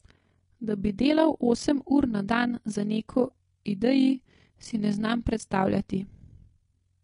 Da bi delal osem ur na dan za neko ideji, si ne znam predstavljati.